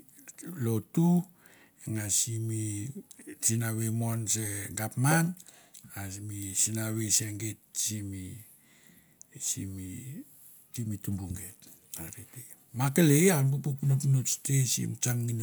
lotu, e nga simi sinavei mon se gapman mi sinavei se geit simi simi simi tumbu geit. Are te akelei are bu puk pinopinots te sim tsang